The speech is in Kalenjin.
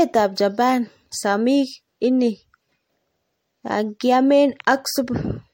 ap japan, samiki ini ykiamen ak supu